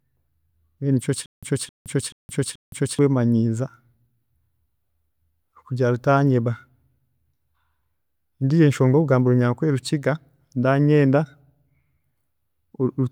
mbwenu nikyo narwemanyiiza kugira ngu rutanyeba, endiijo enshonga yokugamba orunyankore rukiga ndaba ndenda